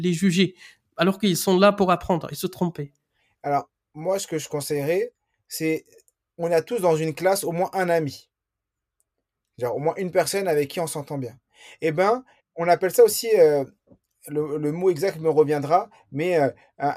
juger, alors qu'ils sont là pour apprendre et se tromper. Alors, moi, ce que je conseillerais, c'est on a tous dans une classe au moins un ami. Genre, au moins une personne avec qui on s'entend bien. Eh ben, on appelle ça aussi euh, le, mot exact me reviendra, mais euh, un,